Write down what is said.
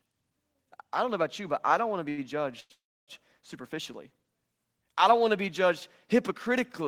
I don't know about you, but I don't want to be judged superficially. I don't want to be judged hypocritically.